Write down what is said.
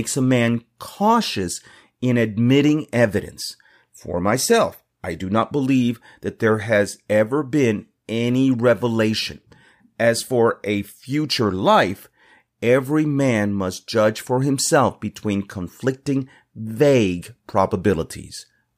a man cautious in admitting evidence. For myself, I do not believe that there has ever been any revelation. As for a future life, every man must judge for himself between conflicting vague probabilities.